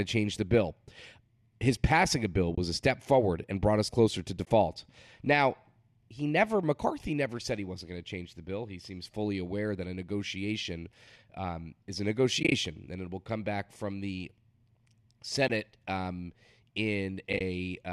to change the bill? His passing a bill was a step forward and brought us closer to default. Now, he never McCarthy never said he wasn't going to change the bill. He seems fully aware that a negotiation um, is a negotiation, and it will come back from the Senate um, in a.